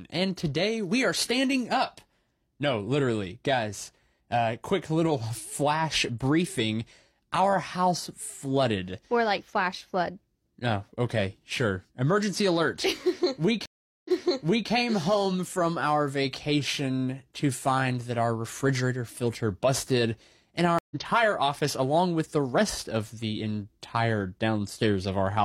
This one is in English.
And today we are standing up. No, literally, guys, uh, quick little flash briefing. Our house flooded. More like flash flood. Oh, okay, sure. Emergency alert. we came home from our vacation to find that our refrigerator filter busted and our entire office, along with the rest of the entire downstairs of our